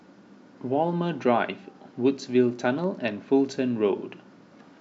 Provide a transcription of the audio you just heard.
Walmer Drive Woodsville Tunnel and Fulton Road